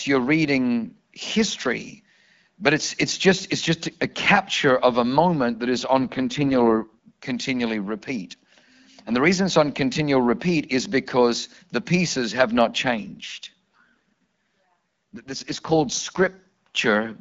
you're reading history, but it's it's just it's just a capture of a moment that is on continual continually repeat. And the reason it's on continual repeat is because the pieces have not changed. This is called scripture